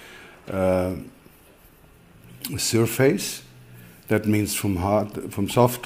uh, surface. That means from hard, from soft